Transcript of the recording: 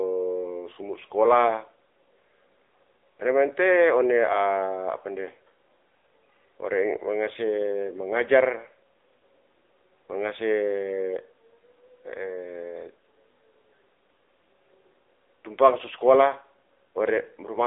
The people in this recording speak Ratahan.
sumu skolah ere mente one apa nde ore i mangase mangajar, mangase tumpang su skolah ore ru